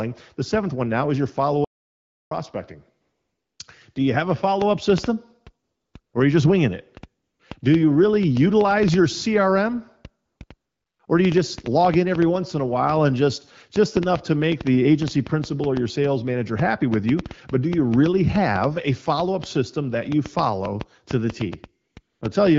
The seventh one now is your follow prospecting. Do you have a follow up system or are you just winging it? Do you really utilize your CRM? Or do you just log in every once in a while and just just enough to make the agency principal or your sales manager happy with you, but do you really have a follow-up system that you follow to the T? I'll tell you